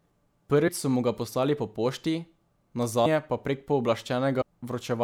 Prvič so mu ga poslali po pošti, nazadnje pa prek pooblaščenega